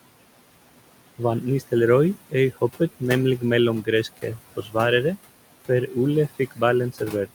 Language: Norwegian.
Van Nistelrooy øyhoppet nemlig mellom greske forsvarere, før Ole fikk ballen servert.